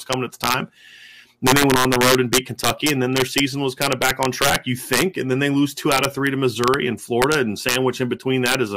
coming at the time. And then they went on the road and beat Kentucky, and then their season was kind of back on track, you think. And then they lose two out of three to Missouri and Florida, and sandwich in between that is